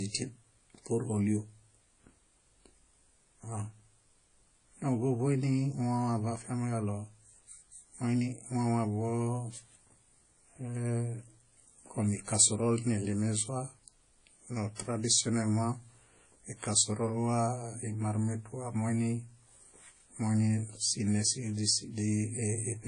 źítieb pur ólio. díi wãwa voafiamiġaɭo moiniwãwa voo- ee- kom ikasurol niɭiemezua. Dõ tradisiõnemã, ikasurolwa, imarmitwa moini, moini źíṗemimunda.